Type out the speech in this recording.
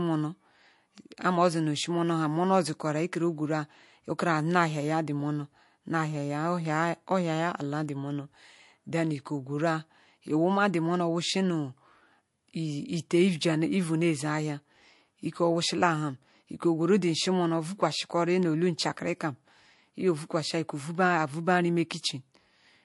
nonor ham ozi nu oshi monoru mono zikoram oke nu hishia tbe minor nu ahihia o hia aba the mongr ike gweruoa wuma the monur wushie nu ite iji be neze ahia ike wu shila ham ike gwera ite monor vushie nu uu ncha kiri ham iyesuukion shie ivu ba nme kitehan